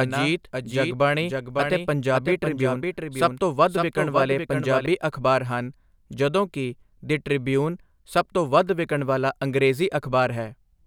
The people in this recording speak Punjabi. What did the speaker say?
ਅਜੀਤ, ਜਗਬਾਣੀ ਅਤੇ ਪੰਜਾਬੀ ਟ੍ਰਿਬਿਊਨ ਸਭ ਤੋਂ ਵੱਧ ਵਿਕਣ ਵਾਲੇ ਪੰਜਾਬੀ ਅਖ਼ਬਾਰ ਹਨ ਜਦੋਂ ਕਿ ਦਿ ਟ੍ਰਿਬਿਊਨ ਸਭ ਤੋਂ ਵੱਧ ਵਿਕਣ ਵਾਲਾ ਅੰਗਰੇਜ਼ੀ ਅਖ਼ਬਾਰ ਹੈ।